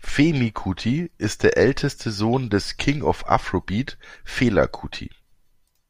Femi Kuti ist der älteste Sohn des „King of Afrobeat“ Fela Kuti.